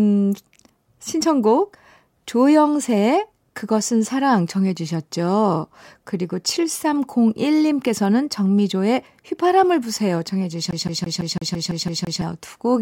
음, 신청곡, 조영세 그것은 사랑 정해주셨죠. 그리고 7301님께서는 정미조의 휘파람을 부세요 정해주셨네요. 두 곡